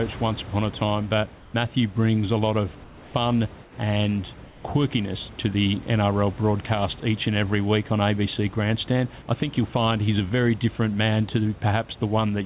coach once upon a time, but Matthew brings a lot of fun and quirkiness to the NRL broadcast each and every week on ABC Grandstand. I think you'll find he's a very different man to perhaps the one that